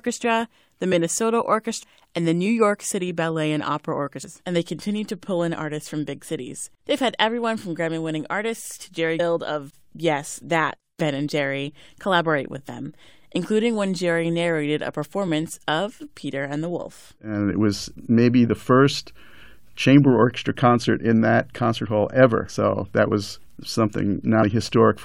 Orchestra, the Minnesota Orchestra, and the New York City Ballet and Opera Orchestras, and they continue to pull in artists from big cities. They've had everyone from Grammy winning artists to Jerry Greenfield of yes, that Ben and Jerry collaborate with them, including when Jerry narrated a performance of Peter and the Wolf. And it was maybe the first chamber orchestra concert in that concert hall ever. So that was something not only historic